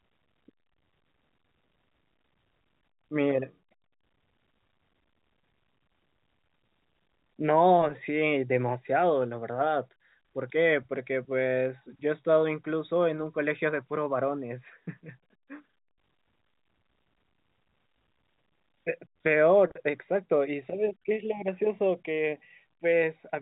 Mira. No, sí, demasiado, la verdad. ¿Por qué? Porque pues yo he estado incluso en un colegio de puros varones. Peor, exacto. ¿Y sabes qué es lo gracioso? Que pues